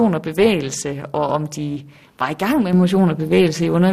og bevægelse, og om de var i gang med motion og bevægelse i